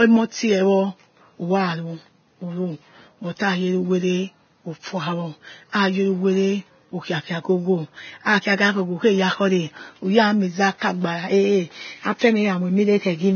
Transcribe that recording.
emor tiewo whoraru whoru but hayere whore orfuawor ayewe uwere okikia ghogho akia kia ghogho ukheya kore uyamiza akagbara eh afemeh eramou mireregi